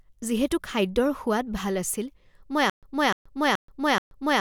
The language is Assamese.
যিহেতু খাদ্যৰ সোৱাদ ভাল আছিল মই